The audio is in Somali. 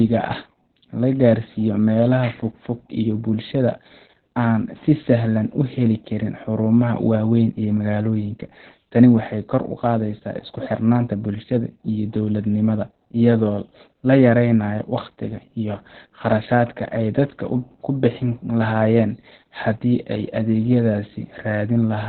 ah la gaarsiiyo meelaha fogfog iyo bulshada aan si sahlan u heli karin xarumaha waaweyn ee magaalooyinka. Tani waxay kor u qaadaysaa isku xirnaanta bulshada iyo dowladnimada, iyadoo la yareynayo wakhtiga iyo kharashka ay dadka ku bixin lahaayeen haddii ay adeegyadaas raadin